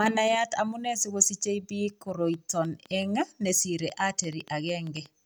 Manaiyat amune sikosiche biik koroiton eng' nesire artery aeng'e